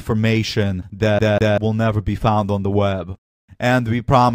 information that will never be found on the web. And we promise